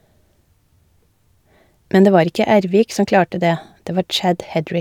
Men det var ikke Ervik som klarte det , det var Chad Hedrick.